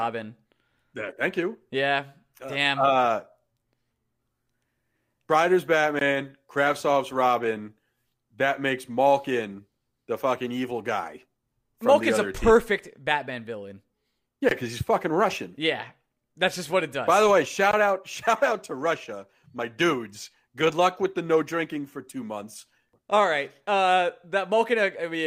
Robin. Yeah, thank you. Yeah. Uh, damn. Uh, Kreider's Batman, Kravtsov's Robin. That makes Malkin the fucking evil guy. Malkin's a perfect team. Batman villain. Yeah, because he's fucking Russian. Yeah, that's just what it does. By the way, shout out, shout out to Russia, my dudes. Good luck with the no drinking for two months. All right, uh, that Malkin, uh, we